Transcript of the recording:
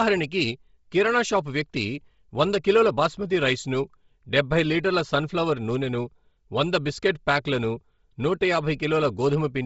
ఉదాహరణకి కిరాణషాపు వ్యక్తి వంద కిలోల బాస్మతి రైస్ను, డబ్బై లీటర్ల సన్ఫ్లవర్ నూనెను, వంద బిస్కెట్ ప్యాక్లను, నూట యాభై కిలోల గోధుమ